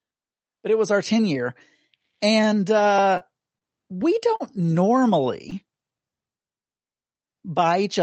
but it was our 10 year and, uh, we don't normally buy each